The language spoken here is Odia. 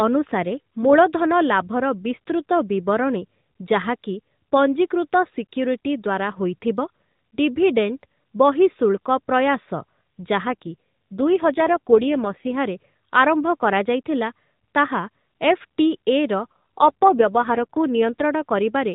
ଅନୁସାରେ ମୂଳଧନ ଲାଭର ବିସ୍ତୃତ ବିବରଣୀ ଯାହାକି ପଂଜୀକୃତ ସିକ୍ୟୁରିଟି ଦ୍ୱାରା ହୋଇଥିବ, ଡିଭିଡେଣ୍ଟ ବହିଃଶୁଳ୍କ ପ୍ରୟାସ ଯାହାକି ଦୁଇହଜାର କୋଡ଼ିଏ ମସିହାରେ ଆରମ୍ଭ କରାଯାଇଥିଲା ତାହା ଏଫ୍‌.ଟି.ଏ. ର ଅପବ୍ୟବହାରକୁ ନିୟନ୍ତ୍ରଣ କରିବାରେ